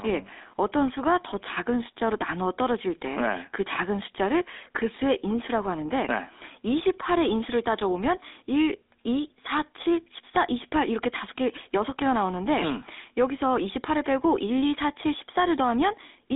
예, 어떤 수가 더 작은 숫자로 나누어 떨어질 때그 네. 작은 숫자를 그 수의 인수라고 하는데 28의 인수를 따져보면 1 2, 4, 7, 14, 28 이렇게 다섯 개 여섯 개가 나오는데 음. 여기서 28을 빼고 1, 2, 4, 7, 14를 더하면